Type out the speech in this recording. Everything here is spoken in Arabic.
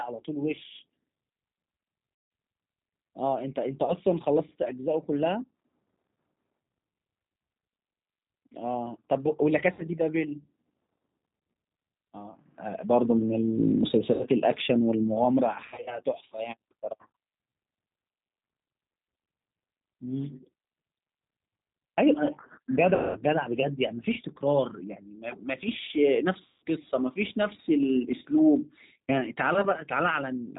على طول وش اه انت انت اصلا خلصت اجزائه كلها اه طب ولا كاسا دي بابل اه آه، برضو من المسلسلات الاكشن والمغامره حاجه تحفه يعني بصراحه ايوه جدع جدع بجد يعني مفيش تكرار يعني ما- مفيش نفس القصه مفيش نفس الاسلوب يعني تعالى بقى تعالى على